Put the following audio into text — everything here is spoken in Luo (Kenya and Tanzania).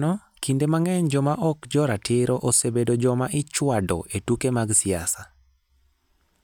kinde mang'eny joma ok jo ratiro osebedo joma ichwado e tuke mag siasa.